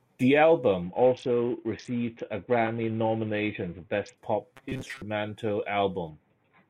The album also received a Grammy nomination for Best Pop Instrumental Album.